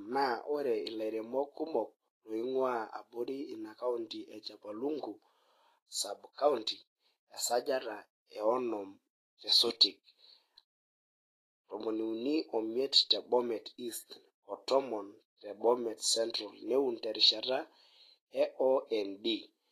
naa ore lairemok kumok loing`uaa abori ina kaunti aa Chepalungu sub county, esajata e 50 te Sotik, 35 te Bomet east o 10 te Bomet Central neun terishata e OND